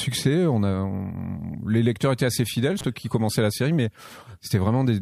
succès. On a, Les lecteurs étaient assez fidèles, ceux qui commençaient la série, mais c'était vraiment des,